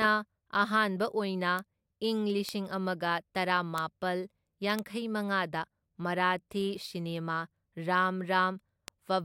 ꯑꯍꯥꯟꯕ ꯑꯣꯏꯅ ꯏꯪ ꯂꯤꯁꯤꯡ ꯑꯃꯒ ꯇꯔꯥꯃꯥꯄꯜ ꯌꯥꯡꯈꯩꯃꯉꯥꯗ ꯃꯔꯥꯊꯤ ꯁꯤꯅꯦꯃꯥ ꯔꯥꯝ ꯔꯥꯝ